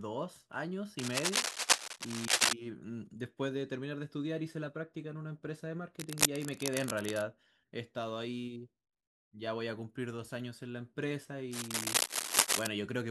dos años y medio y mm, después de terminar de estudiar hice la práctica en una empresa de marketing y ahí me quedé en realidad. He estado ahí, ya voy a cumplir dos años en la empresa y bueno, yo creo que